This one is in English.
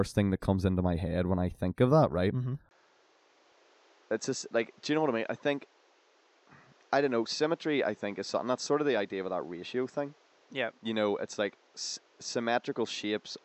thing that comes into my head when I think of that, right? Mm-hmm. It's just like, do you know what I mean? I think, I don't know, symmetry. I think is something that's sort of the idea of that ratio thing. Yeah. You know, it's like s- symmetrical shapes,